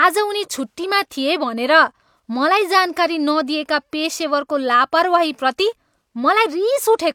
आज उनी छुट्टीमा थिए भनेर मलाई जानकारी नदिएका पेसेवरको लापरवाहीप्रति मलाई रिस उठेको